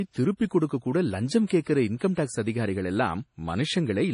திருப்பிக் குடுக்கக் கூட லஞ்சம் கேக்குற இன்கம் டேக்ஸ் அதிகாரிகள் எல்லாம் மனுஷங்களே